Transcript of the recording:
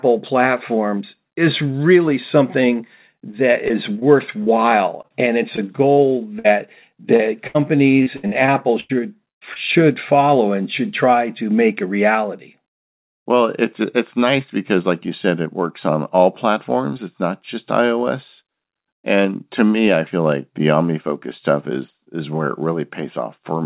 platforms is really something that is worthwhile and it's a goal that that companies and Apple should should follow and should try to make a reality. Well, it's it's nice because like you said it works on all platforms, it's not just iOS. And to me, I feel like the OmniFocus stuff is is where it really pays off for